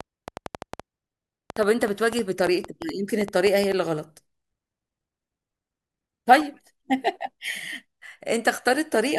طب انت بتواجه بطريقة يمكن الطريقة هي اللي غلط طيب انت اختار الطريقة